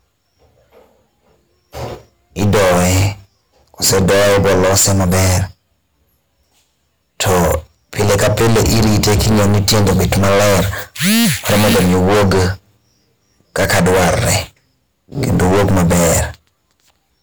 idoye, kosedoye molose maber to pile ka pile irite kingiyo ni tiende obet maler koro mondo wuog kaka dwar re kendo owuog maber